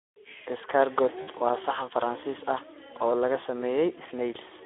Escargot waa saxan Faransiis ah oo laga sameeyay snails.